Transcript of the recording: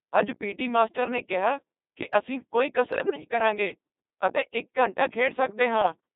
ਅੱਜ P T. Master ਨੇ ਕਿਹਾ ਕੀ ਅਸੀਂ ਕੋਈ ਕਸਰਤ ਨਹੀਂ ਕਰਾਂਗੇ ਅਤੇ ਇੱਕ ਘੰਟਾ ਖੇਡ ਸਕਦੇ ਹਾਂ!